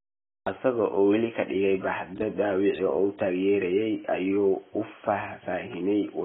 Isaga oo weli ka dhiig baxaya dhaawacii uu tooriyeeyay, ayuu u faahfaahiyay